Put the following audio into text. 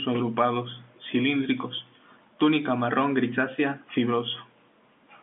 o agrupados, cilíndricos, túnica marrón grisácea, fibroso.